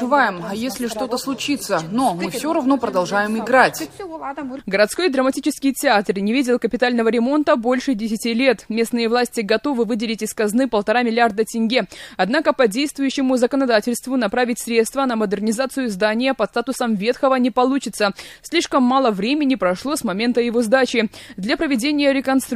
переживаем, а если что-то случится, но мы все равно продолжаем играть. Городской драматический театр не видел капитального ремонта больше 10 лет. Местные власти готовы выделить из казны полтора миллиарда тенге. Однако по действующему законодательству направить средства на модернизацию здания под статусом ветхого не получится. Слишком мало времени прошло с момента его сдачи. Для проведения реконструкции